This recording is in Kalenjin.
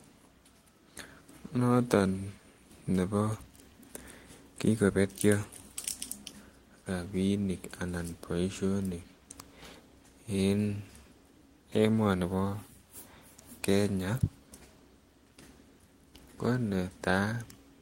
noton nebo kigobetyo rabinik anan boisionik en emoni bo Kenya ko netai